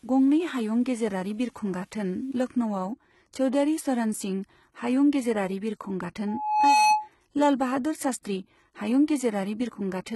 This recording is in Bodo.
गंनै हायुं गेजेरारि बिरखं गाथोन लखनऊआव चौधारि चरण सिं हायुं गेजेरारि बिरखं गाथोन आरो लाल बाहादुर शास्त्रि हायुं गेजेरारि बिरखं गाथोना